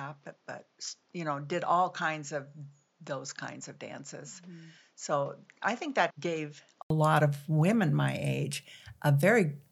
tap but you know did all kinds of those kinds of dances mm-hmm. so i think that gave a lot of women my age a very